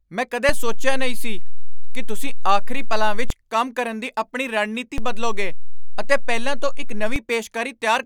ਮੈਂ ਕਦੇ ਸੋਚਿਆ ਨਹੀਂ ਸੀ ਕਿ ਤੁਸੀਂ ਆਖ਼ਰੀ ਪਲਾਂ ਵਿੱਚ ਕੰਮ ਕਰਨ ਦੀ ਆਪਣੀ ਰਣਨੀਤੀ ਬਦਲੋਗੇ ਅਤੇ ਪਹਿਲਾਂ ਤੋਂ ਇੱਕ ਨਵੀਂ ਪੇਸ਼ਕਾਰੀ ਤਿਆਰ